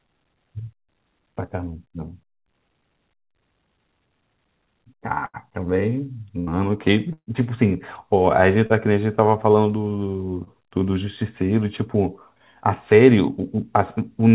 Tá, cara, não. Caraca, também, mano, que, tipo assim, ó, a gente tá que nem a gente tava falando do, do, do Justiceiro, tipo, a série, o, o, a- o-